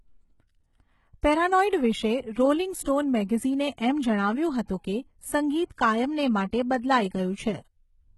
Paranoid વિશે Rolling Stone મેગેઝિને એમ જણાવ્યુંં હતું કે સંગીત કાયમને માટે બદલાઈ ગયું છે.